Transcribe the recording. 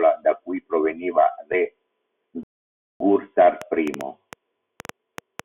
da cui proveniva re Ghurtar I.